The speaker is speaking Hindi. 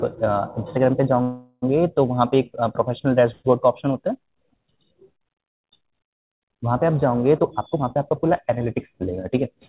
इंस्टाग्राम पे जाओगे तो वहाँ पे एक प्रोफेशनल डैशबोर्ड का ऑप्शन होता है वहां पे आप जाओगे तो आपको वहां पे आपका पूरा एनालिटिक्स मिलेगा ठीक है